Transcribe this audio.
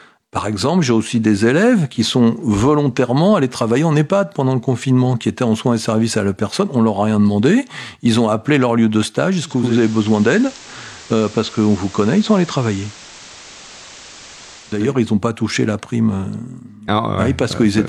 Par exemple, j'ai aussi des élèves qui sont volontairement allés travailler en EHPAD pendant le confinement, qui étaient en soins et services à la personne. On leur a rien demandé. Ils ont appelé leur lieu de stage. Est-ce que vous avez besoin d'aide Parce qu'on vous connaît. Ils sont allés travailler. D'ailleurs, ils n'ont pas touché la prime euh, ah, parce qu'ils n'étaient